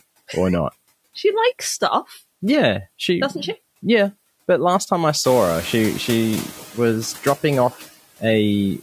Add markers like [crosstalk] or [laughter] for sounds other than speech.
or not. [laughs] she likes stuff. Yeah, she doesn't she? Yeah, but last time I saw her, she she was dropping off a